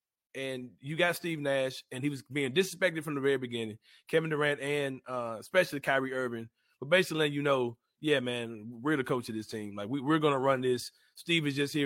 And you got Steve Nash, and he was being disrespected from the very beginning. Kevin Durant and uh, especially Kyrie Irving, but basically letting you know, yeah, man, we're the coach of this team. Like we, we're gonna run this. Steve is just here